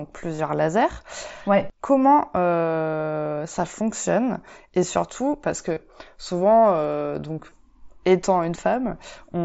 donc plusieurs lasers. Ouais. Comment euh, ça fonctionne et surtout parce que souvent, donc étant une femme, on